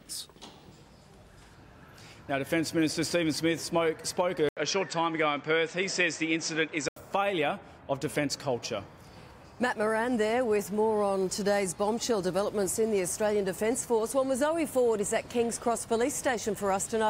months. Now, Defence Minister Stephen Smith spoke a short time ago in Perth. He says the incident is a failure of defence culture. Matt Moran there with more on today's bombshell developments in the Australian Defence Force. Well, Mazoe Ford is at King's Cross Police Station for us tonight.